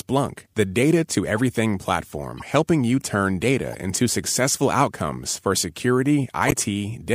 Splunk, the data to everything platform, helping you turn data into successful outcomes for security, IT,